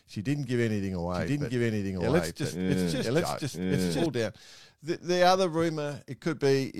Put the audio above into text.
She didn't give anything away, but yeah, let's just yeah. it's just Jo. It's all down. The, the other rumor it could be